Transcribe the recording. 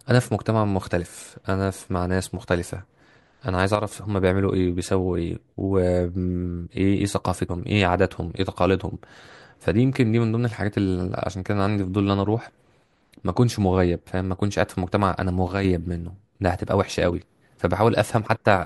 انا في مجتمع مختلف انا في مع ناس مختلفة انا عايز اعرف هم بيعملوا ايه بيسووا ايه وايه ايه إيه ثقافتهم ايه عاداتهم ايه تقاليدهم فدي يمكن دي من ضمن الحاجات اللي عشان كده أنا عندي فضول ان انا اروح ما اكونش مغيب فاهم ما اكونش قاعد في مجتمع انا مغيب منه ده هتبقى وحشة قوي فبحاول افهم حتى